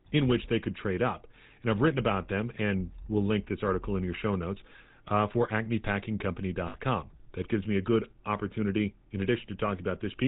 in which they could trade up. And I've written about them, and we'll link this article in your show notes uh, for acmepackingcompany.com. That gives me a good opportunity, in addition to talking about this piece,